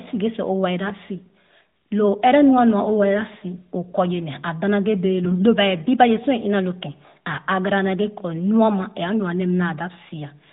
so ghe seh or wɛɛ da si loo ɛp nu alu nu alu o dasi o kor ye ne a da naghe bee loo loo ba bü baye sor i na lo ken a aanga ra naghɛ kor mu ma elu mee naa da sia